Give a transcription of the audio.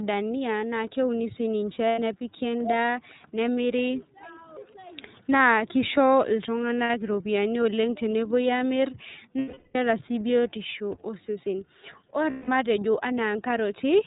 danu naa keuni sii ninche nepiki edaa, nemiri, naa kisho iltunganak iropiyiani oleng, tenepuoi aamir, keeta sii biotisho, osesen. Ore matejo anaa nkaroti,